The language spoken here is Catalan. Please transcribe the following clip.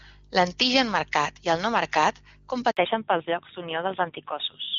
L'antigen marcat i el no marcat competeixen pels llocs d'unió dels anticossos.